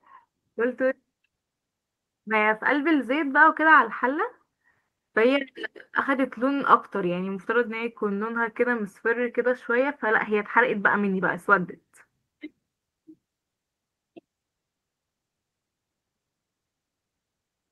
قلت ما في قلب الزيت بقى وكده على الحله فهي اخدت لون اكتر يعني المفترض ان هي يكون لونها كده مصفر كده شويه فلا هي اتحرقت بقى مني بقى اسودت